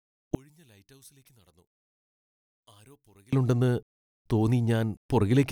ഒഴിഞ്ഞ ലൈറ്റ് ഹൗസിലേക്ക് നടന്നു, ആരോ പുറകിൽ ഉണ്ടെന്ന് തോന്നി ഞാൻ പുറകിലേക്ക്